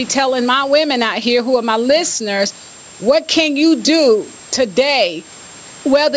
be telling my women out here who are my listeners? What can you do today, whether